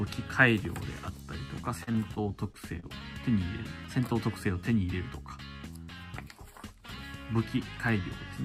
器改良であったりとか、戦闘特性を手に入れる、戦闘特性を手に入れるとか、武器改良です